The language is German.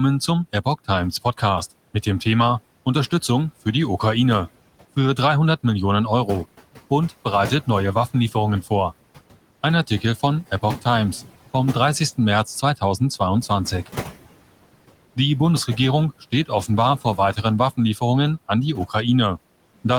zum Epoch Times Podcast mit dem Thema Unterstützung für die Ukraine für 300 Millionen Euro. Bund bereitet neue Waffenlieferungen vor. Ein Artikel von Epoch Times vom 30. März 2022. Die Bundesregierung steht offenbar vor weiteren Waffenlieferungen an die Ukraine. Das